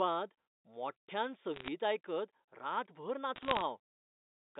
क्लबांत मोठ्यान संगीत आयकत रातभर नाचलों हांव .